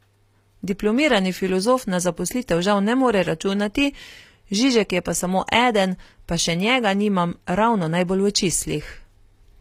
Diplomirani filozof na zaposlitev žal ne more računati, Žižek je pa samo eden, pa še njega nimam ravno najbolj v čislih.